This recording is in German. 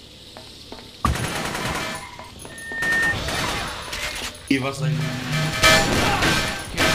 Hier war's ein...